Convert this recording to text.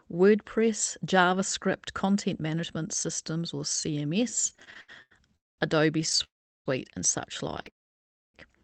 WordPress, JavaScript, content management systems or CMS, Adobe Suite, and such like.